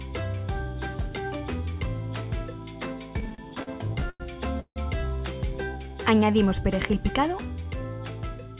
Añadimos perejil picado